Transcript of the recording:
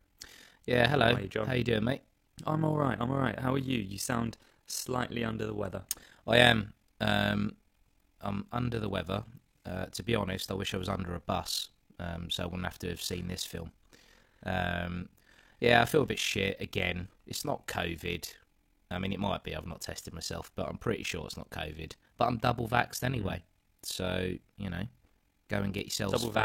Yeah, hello. How you, John? How you doing, mate? I'm all right. I'm all right. How are you? You sound slightly under the weather. I am. Um, I'm under the weather. Uh, to be honest, I wish I was under a bus, um, so I wouldn't have to have seen this film. Um, yeah, I feel a bit shit again. It's not COVID. I mean, it might be. I've not tested myself, but I'm pretty sure it's not COVID. But I'm double vaxxed anyway, mm. so you know, go and get yourselves double